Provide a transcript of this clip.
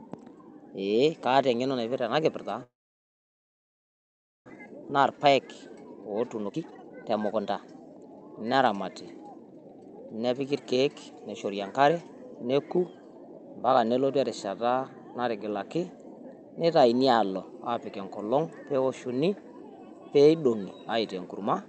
ee kata engeno naipirta ena kipirta, naa ilpaek, otunoki te mukunta, neramati nepiki ilkeek neishori enkare neku mpaka nelotu erishata natigilaki nitayuni aloo apik engolong pee eoshuni pee idongi aitaa enkurma